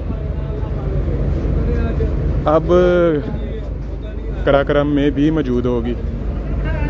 अब कराक्रम में भी मौजूद होगी